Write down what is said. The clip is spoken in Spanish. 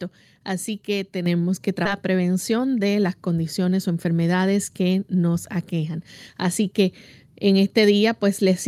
así que tenemos que la prevención de las condiciones o enfermedades que nos aquejan. Así que en este día, pues les